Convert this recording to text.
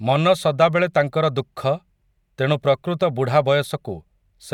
ମନ ସଦାବେଳେ ତାଙ୍କର ଦୁଃଖ, ତେଣୁ ପ୍ରକୃତ ବୁଢା ବୟସକୁ,